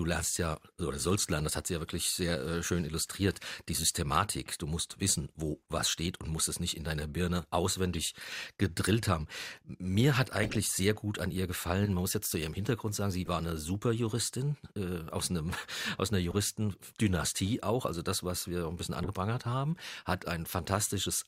lernst ja, oder sollst lernen, das hat sie ja wirklich sehr äh, schön illustriert, die Systematik. Du musst wissen, wo was steht und musst es nicht in deiner Birne auswendig gedrillt haben. Mir hat eigentlich sehr gut an ihr gefallen, man muss jetzt zu ihrem Hintergrund sagen, sie war eine Superjuristin, äh, aus, einem, aus einer Juristendynastie auch, also das, was wir ein bisschen angeprangert haben, hat ein fantastisches